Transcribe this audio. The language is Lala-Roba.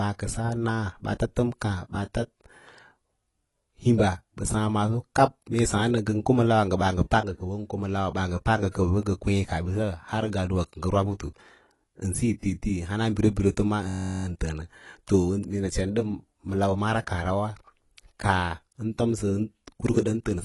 baa ke saã na ɓaats təmkaã ɓaatan himba ɓə saã maalo kab, ngən ko ma laws ɓaa ngə pa ngə kəuwə, ngə ko mslawe ɓal pa ngə kəawə ngə kwei kaabisa har ngaa kə ngə roa putu ən siyo tiitii biribirito man təənə, mee nə sen mava kaahra kaan tom hur kadawaba ən təə nəsə